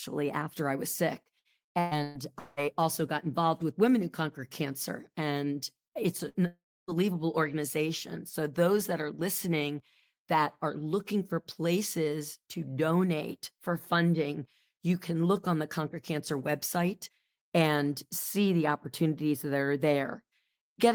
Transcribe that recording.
actually, after I was sick. And I also got involved with Women Who Conquer Cancer. And it's an unbelievable organization. So, those that are listening that are looking for places to donate for funding, you can look on the Conquer Cancer website and see the opportunities that are there. Getting